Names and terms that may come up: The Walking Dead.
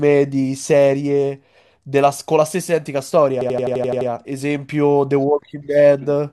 di serie della, s- con la stessa identica storia. Esempio, The Walking Dead,